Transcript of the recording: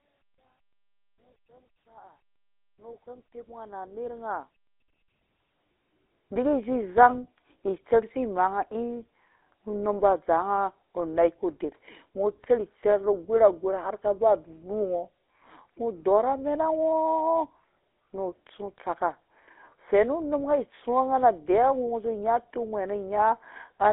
ngɔ utsa ngɔ wheng utsaha nu wheng utepnga na anerh nga neke zizang itsɛr si maa nga ĩ umum ba dza nga unai ku derh ngɔ tserh tserh nu gorha gorha har ka va nu ngɔngɔ dɔrh amena ngɔ nu tsu tsaka fɛnu unum nga tsuwa nga na deyiwa ngɔ zi nya uteu uweha nu nya